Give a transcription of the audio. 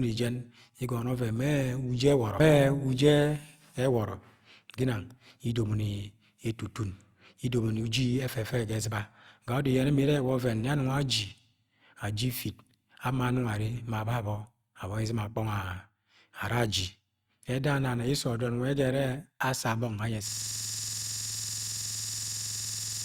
i jẹn i gọnọ evẹn bẹ [iji e wọrọ Ginang idọmọni idomoni e utun idomo uji efefe ga ezɨ̃ba ga ge odo iyene na oven ye anong aji, aji ifit, ama ma anong arre ma babọ abọni izɨ̃m akpong arra aji eda nang na yẹ esurọdot ye ejarẹ ẹsa mong ẹsa